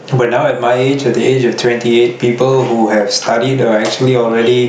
but now at my age at the age of twenty eight people who have studied uh actually already